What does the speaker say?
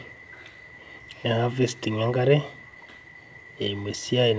e harvesting enkare eimu esiai